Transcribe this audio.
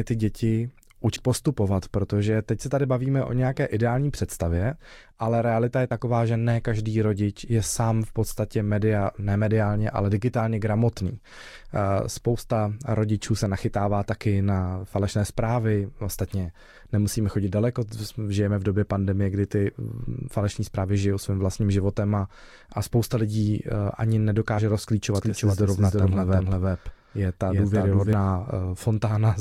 ty děti učit postupovat, protože teď se tady bavíme o nějaké ideální představě, ale realita je taková, že ne každý rodič je sám v podstatě media, ne mediálně, ale digitálně gramotný. Eh, spousta rodičů se nachytává taky na falešné zprávy, ostatně nemusíme chodit daleko, žijeme v době pandemie, kdy ty mm, falešní zprávy žijou svým vlastním životem a, a spousta lidí eh, ani nedokáže rozklíčovat, jestli zrovna tenhle web je ta důvěryhodná eh, fontána